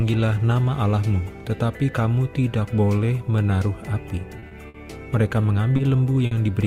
panggillah nama Allahmu, tetapi kamu tidak boleh menaruh api." Mereka mengambil lembu yang diberikan